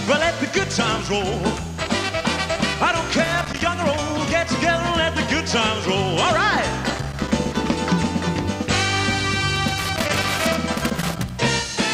Well, let the good times roll.